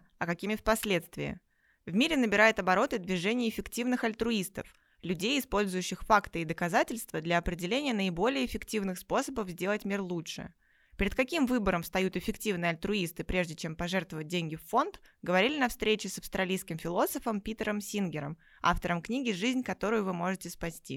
а какими впоследствии? В мире набирает обороты движение эффективных альтруистов, людей, использующих факты и доказательства для определения наиболее эффективных способов сделать мир лучше. Перед каким выбором встают эффективные альтруисты, прежде чем пожертвовать деньги в фонд, говорили на встрече с австралийским философом Питером Сингером, автором книги «Жизнь, которую вы можете спасти».